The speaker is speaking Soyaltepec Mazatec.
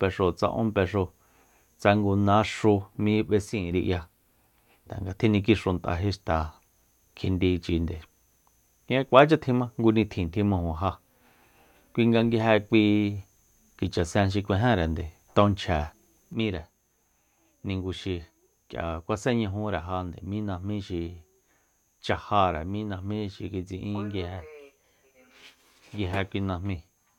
pexu tsa ún pexúu tsa ngu naxu mí b'esinri k'ia tanga tjinikixunt'aje xta kjindichinde kui nga kuacha tjima ngu nitjin tjimajun ja kui nga nguije kui kichasen xi kuejenrende tonchje m'íre niguxi k'ia kuaseñajunre nde mí najmí xi chajare mí najmíxi kitsi'ín nguije kui najmíi